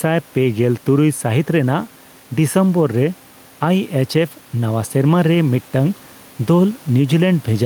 ᱯᱮᱜᱮᱞ ᱛᱩᱨᱩᱭ ᱥᱟᱦᱤᱛ ᱨᱮᱱᱟᱜ ᱰᱤᱥᱮᱢᱵᱚᱨ ᱨᱮ ᱟᱭᱹᱮᱤᱪᱹᱮᱯᱷ ᱱᱟᱣᱟ ᱥᱮᱨᱢᱟ ᱨᱮ ᱢᱤᱫᱴᱟᱝ ᱫᱚᱞ ᱱᱤᱭᱩᱡᱤᱞᱮᱱᱰᱚ ᱵᱷᱮᱡᱟ